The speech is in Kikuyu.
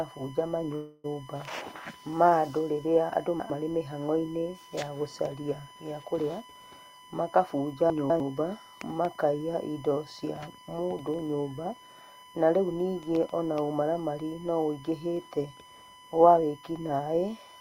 marabunja manyũmba ma andũ rĩrĩa andũ marĩ mĩhang'o-inĩ ya gũcaria gĩa kũrĩa, magabunja nyũmba, makaiya indo cia mũndũ nyũmba. Na rĩu ningĩ ona ũmaramari no wĩingĩhĩte wa wĩkinaĩ